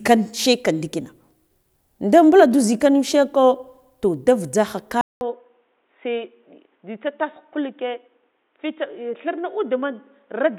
khikan shekara ndikina da buladu zhikan sheka toh da vujzaha karo se jzitsa tasa kulukwe fatsa thirna udena rabi